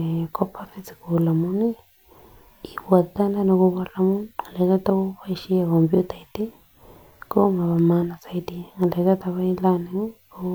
eh koba physical amun nii ibwat anee ngalek choton kiboishen komputait tii komobo[] maana soiti ngalek choton bo e-learning ko